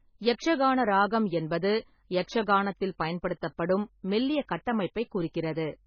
யக்ஷகான ராகம் என்பது யக்ஷகானத்தில் பயன்படுத்தப்படும் மெல்லிய கட்டமைப்பைக் குறிக்கிறது.